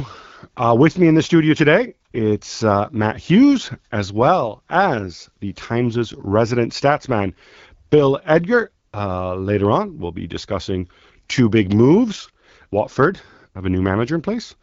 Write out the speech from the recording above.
Uh, with me in the studio today, it's uh, Matt Hughes, as well as the Times' resident statsman, Bill Edgar. Uh, later on, we'll be discussing two big moves. Watford have a new manager in place.